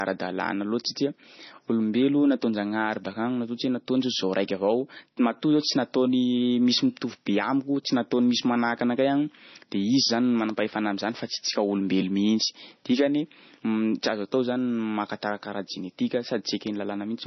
ara-dalÃ na loatry satsia olombelo nataon-Jagnahary bakagny matoa tsy nataony zaho raiky avao, matoa zaho tsy nataony misy mitovy be amiko, tsy nataony misy manahaka anakay agny de izy zany no manam-pahefana am'zany fa tsy tsika olombelo mihitsy dikny tsy azo atao zany ny maka tahaka ara-jenetika sady tsy eken'ny lalÃ na mihitsy